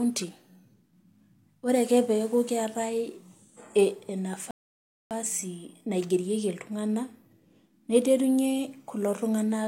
,ore ake pee eku kenyae nafasi naigerieki iltunganak naiterunyie kulo tunganak